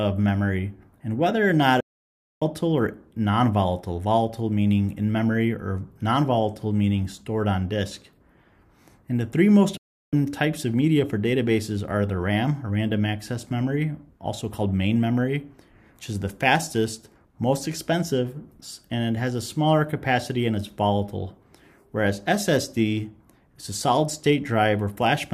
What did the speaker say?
of memory, and whether or not volatile or non-volatile, volatile meaning in memory or non-volatile meaning stored on disk. And the three most important types of media for databases are the RAM, random access memory, also called main memory, which is the fastest, most expensive, and it has a smaller capacity and it's volatile. Whereas SSD is a solid state drive or flash